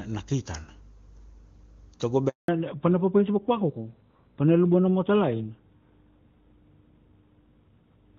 na kitana. Tago ba na, pana papait vakvakuku, pana luba nomo talaina.